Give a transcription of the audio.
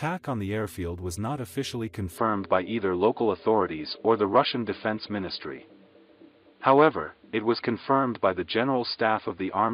attack on the airfield was not officially confirmed by either local authorities or the Russian Defense Ministry. However, it was confirmed by the General Staff of the Armed